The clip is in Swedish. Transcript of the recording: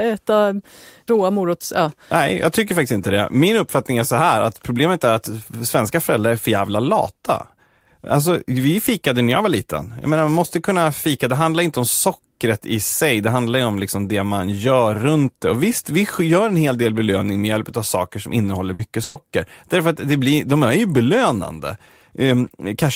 äta råa morots... Ja. Nej, jag tycker faktiskt inte det. Min uppfattning är så här att problemet är att svenska föräldrar är för jävla lata. Alltså, vi fikade när jag var liten. Jag menar, man måste kunna fika. Det handlar inte om sockret i sig. Det handlar ju om liksom det man gör runt det. Och visst, vi gör en hel del belöning med hjälp av saker som innehåller mycket socker. Därför att det blir, de är ju belönande um,